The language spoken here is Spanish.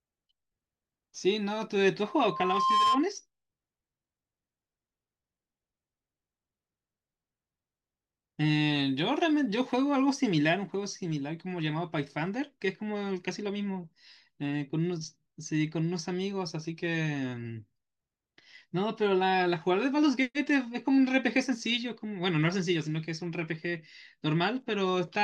Sí, no, ¿tú, tú has jugado Calabozos y Dragones? Eh, yo realmente, yo juego algo similar, un juego similar como llamado Pathfinder, que es como el- casi lo mismo, eh, con unos, sí, con unos amigos, así que... mm, No, pero la, la jugada de Baldur's Gate es, es como un RPG sencillo, es como, bueno, no es sencillo, sino que es un RPG normal, pero está